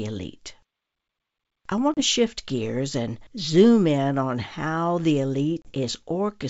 elite. I want shift gears and zoom in on how the elite is